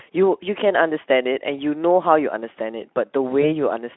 you you can understand it and you know how you understand it but the way you understand